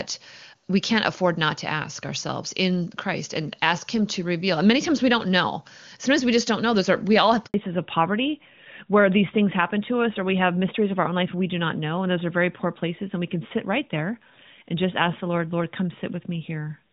that we can't afford not to ask ourselves in Christ and ask Him to reveal. And many times we don't know. Sometimes we just don't know. Those are we all have places of poverty where these things happen to us, or we have mysteries of our own life we do not know, and those are very poor places. And we can sit right there and just ask the Lord, Lord, come sit with me here.